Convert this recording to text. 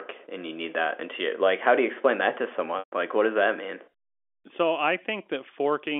and you need that into your like. How do you explain that to someone? Like, what does that mean? So I think that forking